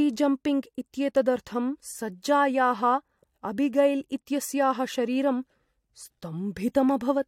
Bungee jumping इत्येतदर्थं सज्जायाः Abigail इत्यस्याः शरीरं स्तम्भितम् अभवत्।